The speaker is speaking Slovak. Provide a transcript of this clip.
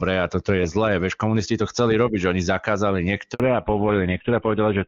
dobré a toto je zlé. Vieš, komunisti to chceli robiť, že oni zakázali niektoré a povolili niektoré a povedali, že